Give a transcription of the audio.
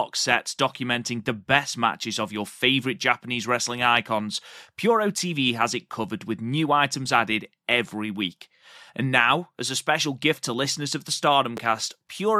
box sets documenting the best matches of your favourite Japanese wrestling icons, Puro TV has it covered with new items added every week. And now, as a special gift to listeners of the Stardom cast, Puro